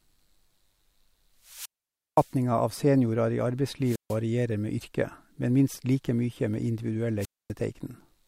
Oppfatninga av seniorar i arbeidslivet varierer med yrke, men minst like mykje med individuelle kjenneteikn.